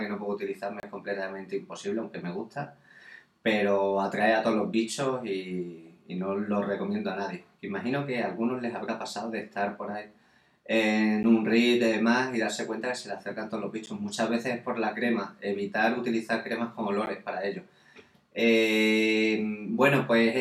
que no puedo utilizarme, es completamente imposible, aunque me gusta, pero atrae a todos los bichos y, no lo recomiendo a nadie. Imagino que a algunos les habrá pasado de estar por ahí en un río y demás y darse cuenta que se le acercan todos los bichos. Muchas veces es por la crema, evitar utilizar cremas con olores para ello. Eh, bueno, pues